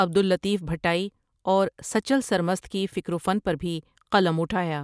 عبد اللطیف بھٹائی اور سچل سرمست کی فکر و فن پر بھی قلم اٹھایا ۔